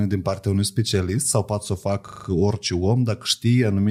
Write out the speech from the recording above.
din partea unui specialist sau poate să o facă orice om dacă știe anumite